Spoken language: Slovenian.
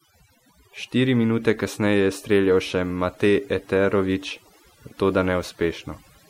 Štiri minute kasneje je streljal še Mate Eterović, toda neuspešno.